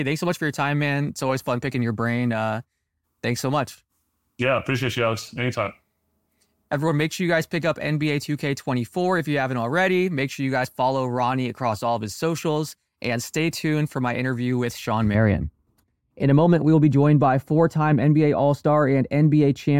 thanks so much for your time man it's always fun picking your brain uh thanks so much yeah appreciate you alex anytime Everyone, make sure you guys pick up NBA 2K24 if you haven't already. Make sure you guys follow Ronnie across all of his socials and stay tuned for my interview with Shawn Marion. In a moment, we will be joined by four time NBA All Star and NBA